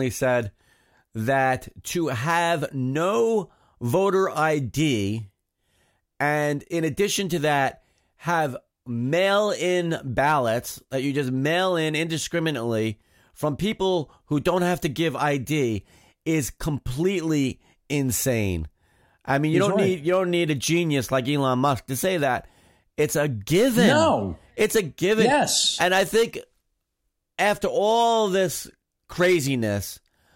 said that to have no voter ID and in addition to that have mail in ballots that you just mail in indiscriminately from people who don't have to give ID is completely insane. I mean, you He's don't right. need you don't need a genius like Elon Musk to say that. It's a given. No, it's a given. Yes, and I think after all this craziness,